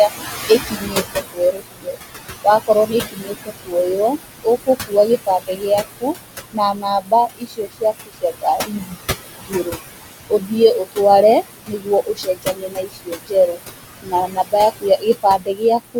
ĩkinyĩte kwerũhio. Akorwo nĩ ĩkinyĩte kuoywo, ũgũkua gĩbandĩ gĩaku, na namba icio ciaku cia ngari ngũrũ, ũthiĩ ũtware, nĩguo ũcenjanie na icio njeru. Na namba yaku, gĩbandĩ gĩaku